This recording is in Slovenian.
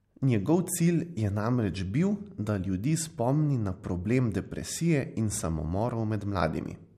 Njegov cilj je namreč bil, da ljudi spomni na problem depresije in samomorov med mladimi.